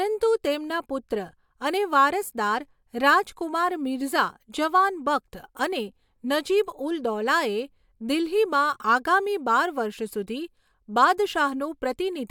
પરંતુ તેમના પુત્ર અને વારસદાર રાજકુમાર મિર્ઝા જવાન બખ્ત અને નજીબ ઉલ દૌલાએ દિલ્હીમાં આગામી બાર વર્ષ સુધી બાદશાહનું પ્રતિનિધિત્વ